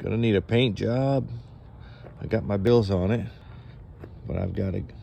gonna need a paint job. I got my wheels on it, but I've gotta